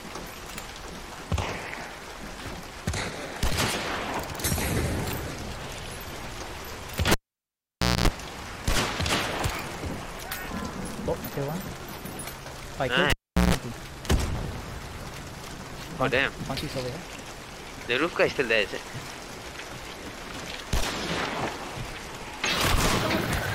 Oh, I kill one. Oh, I nice. killed, bunkie. Oh, damn. Bunkie's over here. The roof guy is still there, is it?